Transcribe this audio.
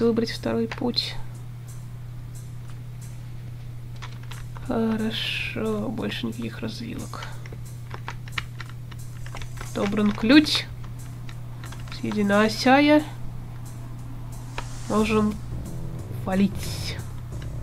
выбрать второй путь. Хорошо больше, э, больше никаких развилок. Добран ключ. Съедена осяя. Должен валить.